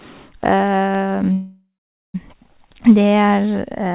det er litt vanskelig